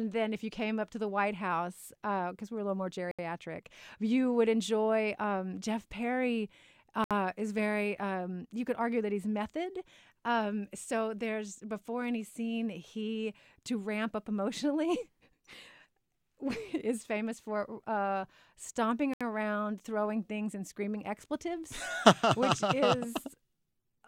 then if you came up to the White House, because uh, we're a little more geriatric, you would enjoy um, Jeff Perry uh, is very, um, you could argue that he's method. Um, so there's, before any scene, he, to ramp up emotionally, is famous for uh, stomping around, throwing things, and screaming expletives, which is